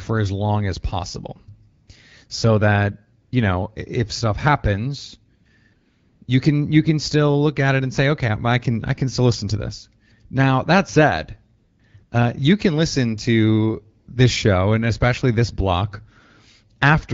for as long as possible. So that, you know, if stuff happens, you can you can still look at it and say, okay, I can I can still listen to this. Now that said, uh, you can listen to this show and especially this block after